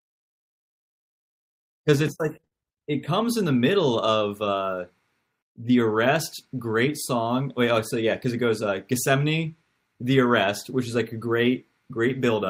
because it's like it comes in the middle of uh, The Arrest, great song. Wait, oh, so yeah, because it goes uh, Gethsemane, The Arrest, which is like a great, great build